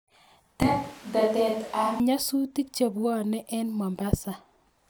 Tetet ab nyasutik chebwane en mombasa